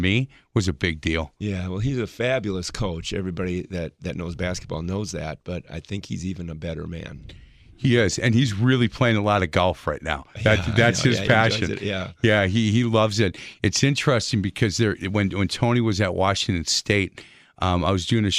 me was a big deal. Yeah, well, he's a fabulous coach. Everybody that, that knows basketball knows that, but I think he's even a better man. He is, and he's really playing a lot of golf right now. That, yeah, that's his yeah, passion. yeah, yeah, he he loves it. It's interesting because there, when when Tony was at Washington State, um, I was doing a